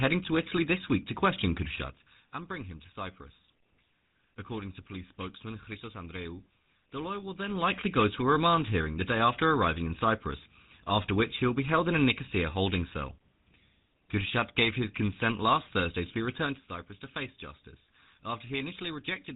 heading to Italy this week to question Kursat and bring him to Cyprus. According to police spokesman Christos Andreou, the lawyer will then likely go to a remand hearing the day after arriving in Cyprus, after which he will be held in a Nicosia holding cell. Kursat gave his consent last Thursday to be returned to Cyprus to face justice, after he initially rejected